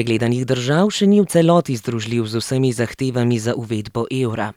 pregledanih držav še ni v celoti združljiv z vsemi zahtevami za uvedbo evra.